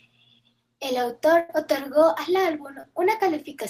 El autor otorgó al álbum una calificación